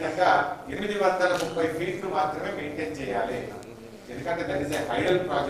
విధంగా ఎనిమిది వందల ముప్పై ఫీట్లు మాత్రమే మెయింటైన్ చేయాలి ఎందుకంటే దట్ ఈస్ ఏ హైడల్